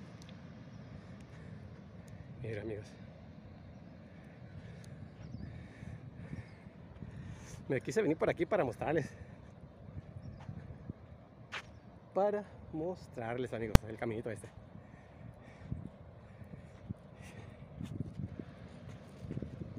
Mira, amigos. Me quise venir por aquí para mostrarles. Para mostrarles, amigos, el caminito este.